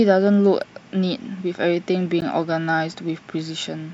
doesn't look neat with everything being organised with precision